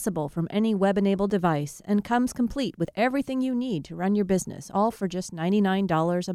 accessible from any web enabled device and comes complete with everything you need to run your business, all for just $99 a